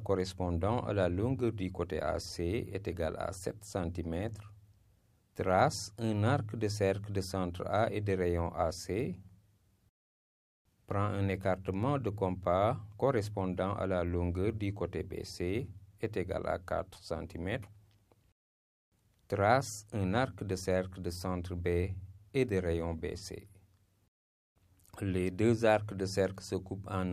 correspondant à la longueur du côté AC est égale à 7 cm. Trace un arc de cercle de centre A et de rayon AC. Prends un écartement de compas correspondant à la longueur du côté BC est égal à 4 cm. Trace un arc de cercle de centre B et de rayon BC. Les deux arcs de cercle se coupent en